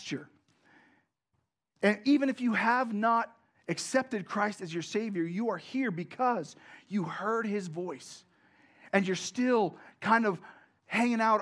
And even if you have not accepted Christ as your Savior, you are here because you heard his voice, and you're still kind of hanging out